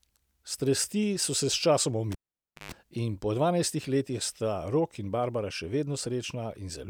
Strasti so se sčasoma in po dvanajstih letih sta Rok in Barbara še vedno srečna in